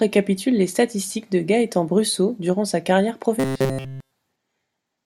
récapitule les statistiques de Gaëtan Brusseau durant sa carrière professionnelle.